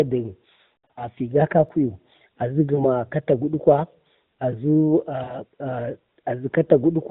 ga kakuyik, aʒu gəma katagudka, aʒu katagudka,